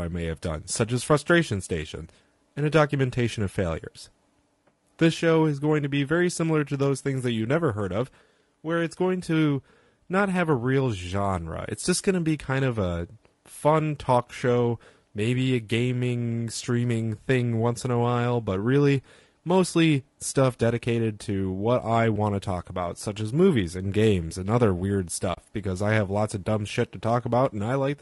I may have done, such as Frustration Station and A Documentation of Failures. This show is going to be very similar to those things that you never heard of, where it's going to not have a real genre. It's just going to be kind of a fun talk show, maybe a gaming, streaming thing once in a while, but really mostly stuff dedicated to what I want to talk about, such as movies and games and other weird stuff, because I have lots of dumb shit to talk about and I like